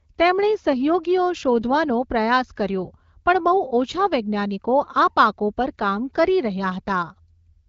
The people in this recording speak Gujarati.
તેમણે સહયોગીઓ શોધવાનો પ્રયાસ કર્યો પણ બહુ ઓછા વૈજ્ઞાનિકો આ પાકો પર કામ કરી રહ્યા હતા.